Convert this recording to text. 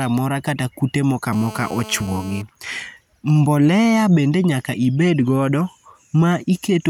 amora kata kute moko amoka ochuo gi. Mbolea bende nyaka ibed godo ma iketo